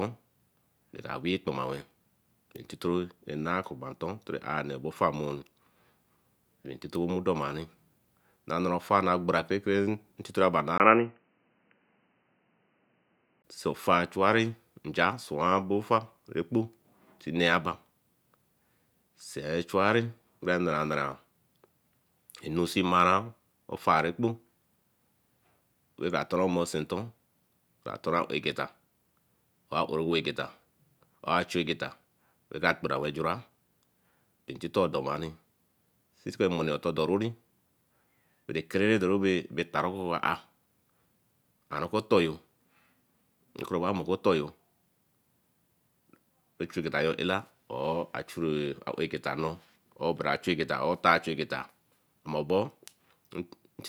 ton bath wee kpomanie. Ntito rah nah nkоmanten tere are bofamer bah intito doma ini na nerefa ba gbo intito Labah narani shu ofar chuari nja sewan befah bokpo see nee oba, say chuari na nara nara enu see mara ofar ekpa raka torenmo sinten egeta, areegeta. achuegeta raka Kperenwe jurah bak intito rab doman ini bay ekere bay taru baba atı oku-oteryo oba moor oku-otoryo ectiu-egeta yo aayla or achuru-egeta nor er bra chure egeta or otar-chu-epeta moor obor